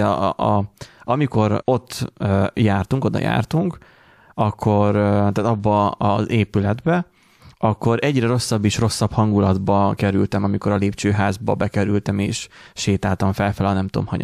a, a, a, amikor ott jártunk, oda jártunk, akkor, tehát abba az épületbe, akkor egyre rosszabb és rosszabb hangulatba kerültem, amikor a lépcsőházba bekerültem, és sétáltam felfelé, a nem tudom